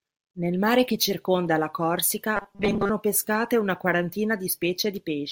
Nel mare che circonda la Corsica vengono pescate una quarantina di specie di pesci.